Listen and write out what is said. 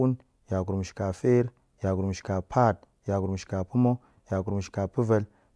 kun, yagurum shika feer, yagurum shika paat, yagurum shika pa̱ma̱, yagurum shika pa̱vel,